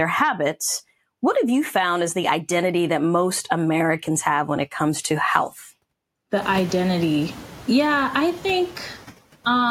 their habits, what have you found is the identity that most Americans have when it comes to health? The identity, yeah, I think